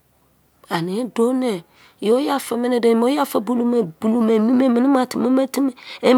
ene du neh, oya feinene bulu emi